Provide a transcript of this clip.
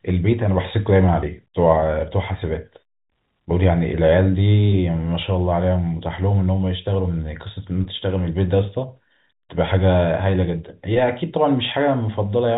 البيت انا بحسدكوا دايما عليه بتوع بتوع حاسبات بقول يعني العيال دي ما شاء الله عليهم متاح لهم ان هم يشتغلوا من قصه ان انت تشتغل من البيت ده يا اسطى تبقى حاجه هايله جدا هي اكيد طبعا مش حاجه مفضله